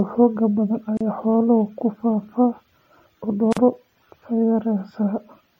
xoog badan ayaa xoolaha ku faafa cudurro fayras ah.